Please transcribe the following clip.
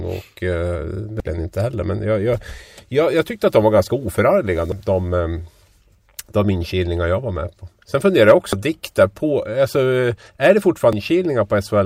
Och eh, det verkligen inte heller. Men jag, jag, jag, jag tyckte att de var ganska oförargliga de, de, eh, de inkilningar jag var med på. Sen funderar jag också dikter. På, alltså, är det fortfarande inkilningar på